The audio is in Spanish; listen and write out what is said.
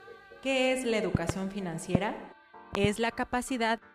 ¿Qué es la educación financiera? es la capacidad de